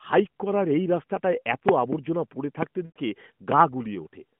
Hike করার এই রাস্তাটায় এতো আবর্জনা পড়ে থাকতে দেখে গা গুলিয়ে ওঠে!